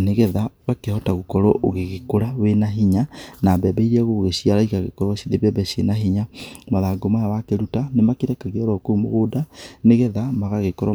nĩgetha ũkĩhota gũkũra wĩna hinya na mbembe iria igũciara igagĩkorwo nĩ mbembe cina hinya. Mathangũ maya wakĩruta nĩmakĩrekagua kuo mũgũnda nĩgetha magagĩkorwo